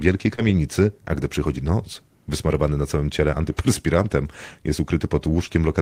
wielkiej kamienicy, a gdy przychodzi noc, wysmarowany na całym ciele antyperspirantem, jest ukryty pod łóżkiem